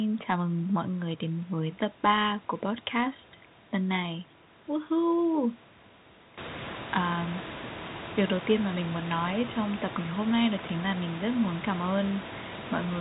chào mừng mọi người đến với tập 3 của podcast lần này. Woohoo! Um, việc đầu tiên mà mình muốn nói trong tập ngày hôm nay đó chính là mình rất muốn cảm ơn mọi người